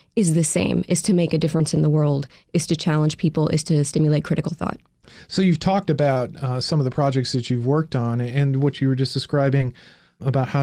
is the same is to make a difference in the world is to challenge people is to stimulate critical thought so you've talked about uh, some of the projects that you've worked on and what you were just describing about how